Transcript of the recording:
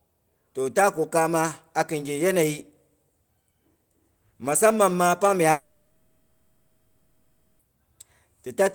toh, ta kuk kama a khin ghe yanayi. Matsa man ma pang mye ti ta